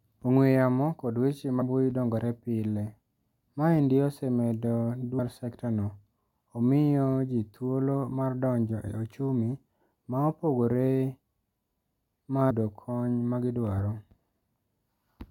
Ong'we yamo kod weche mbui dongore pile. Maendi osemedo duong' mar sekta no. Omio jii thuolo mar donjo ochumi maopogore mar yudo kony ma gidwaro.